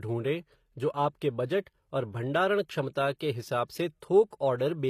ढूंढ़ें जो आपके बजट और भंडारण क्षमता के हिसाब से थोक ऑर्डर